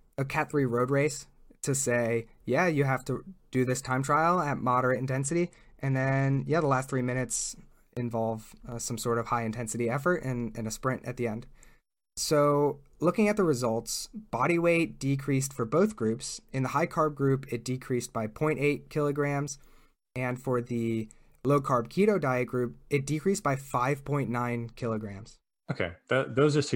a Cat 3 road race to say, yeah, you have to do this time trial at moderate intensity. And then, yeah, the last three minutes involve uh, some sort of high intensity effort and, and a sprint at the end. So, looking at the results, body weight decreased for both groups. In the high carb group, it decreased by 0.8 kilograms. And for the low carb keto diet group, it decreased by 5.9 kilograms. Okay, that, those are